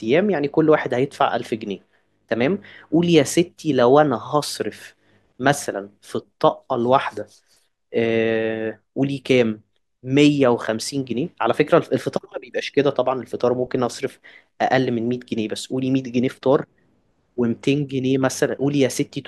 ايام يعني كل واحد هيدفع 1000 جنيه تمام قول يا ستي لو انا هصرف مثلا في الطاقة الواحدة آه، قولي كام 150 جنيه على فكرة الف- الفطار ما بيبقاش كده طبعا الفطار ممكن اصرف اقل من 100 جنيه بس قولي 100 جنيه فطار و200 جنيه مثلا قولي يا ستي